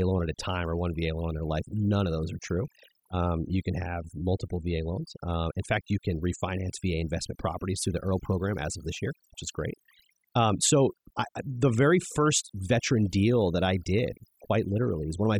loan at a time or one VA loan in their life. None of those are true. Um, you can have multiple VA loans. Uh, in fact, you can refinance VA investment properties through the IRRRL program as of this year, which is great. Um, so I, the very first veteran deal that I did, quite literally, is one of my